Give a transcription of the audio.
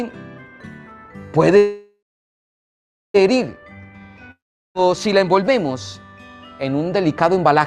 puede herir, pero si la envolvemos en un delicado embalaje